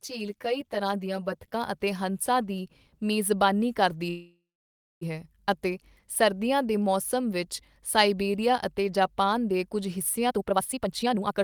ਝੀਲ ਕਈ ਤਰ੍ਹਾਂ ਦੀਆਂ ਬੱਤਖਾਂ ਅਤੇ ਹੰਸਾਂ ਦੀ ਮੇਜ਼ਬਾਨੀ ਕਰਦੀ ਹੈ ਅਤੇ ਸਰਦੀਆਂ ਦੇ ਮੌਸਮ ਵਿੱਚ ਸਾਈਬੇਰੀਆ ਅਤੇ ਜਪਾਨ ਦੇ ਕੁਝ ਹਿੱਸਿਆਂ ਤੋਂ ਪ੍ਰਵਾਸੀ ਪੰਛੀਆਂ ਨੂੰ